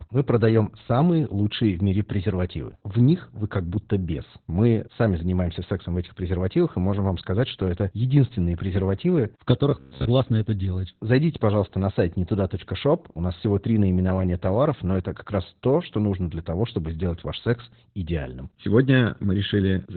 Мы продаем самые лучшие в мире презервативы. В них вы как будто без. Мы сами занимаемся сексом в этих презервативах и можем вам сказать, что это единственные презервативы, в которых мы согласны это делать. Зайдите, пожалуйста, на сайт не У нас всего три наименования товаров, но это как раз то, что нужно для того, чтобы сделать ваш секс идеальным. Сегодня мы решили